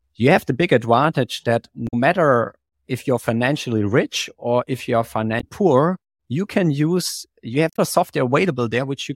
you have the big advantage that no matter if you're financially rich or if you're financially poor, you can use, you have of software available there, which you